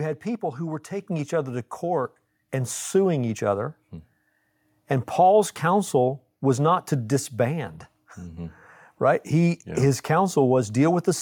had people who were taking each other to court and suing each other. Hmm. And Paul's counsel was not to disband, mm-hmm. right? He yeah. his counsel was deal with the